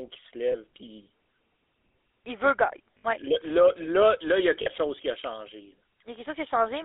qui se lève, puis. Il veut gagner. Ouais. Là, il y a quelque chose qui a changé il y a quelque chose qui a changé,